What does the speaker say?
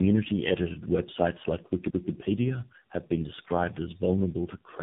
Community-edited websites like Wikipedia have been described as vulnerable to